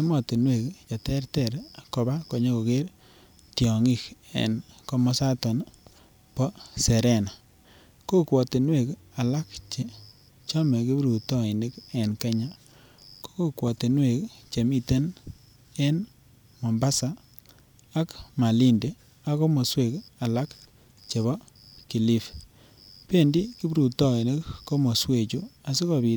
ematinwek cheterter koba konyokoger tiongik en komosaton bo Serena. Kokwatinuek alak che chome kiprutoinik en Kenya, ko kokwatinuek chemi en Mombasa ak Malindi ak komoswek alak chebo Kilifi. Bendi kiprutoinik komoswechu asigopit